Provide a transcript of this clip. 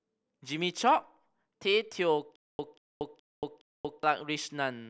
Jimmy Chok Tay Teow Balakrishnan